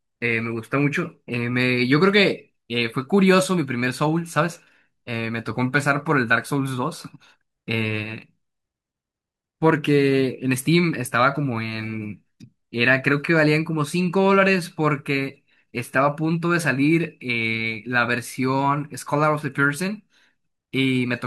eh, me gustó mucho. Eh, me, yo creo que eh, fue curioso mi primer Soul, ¿sabes? Eh, me tocó empezar por el Dark Souls dos eh, Porque en Steam estaba como en, era, creo que valían como 5 dólares porque estaba a punto de salir eh, la versión Scholar of the Person y me